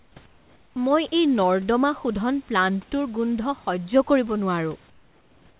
মই এই নৰ্দমা শোধন প্লাণ্টটোৰ গোন্ধ সহ্য কৰিব নোৱাৰো।